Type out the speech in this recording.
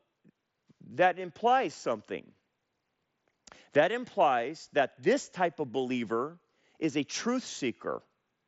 that implies something. That implies that this type of believer is a truth seeker.